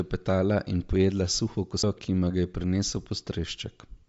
klepetala in pojedla suho kosilo, ki jima ga je prinesel postrešček.